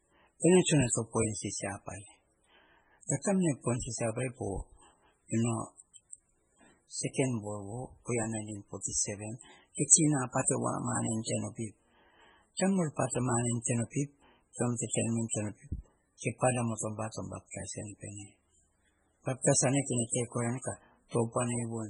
ene tsuna to po en sisiapai. Ka toim nene po en sisiapai po ino second world war po via nineteen forty-seven ke tsina, pate voa mane en teno pip. Ke pada motoba bab tais ene pene, bab tais ene, kene te kora nu ka topoanai voni.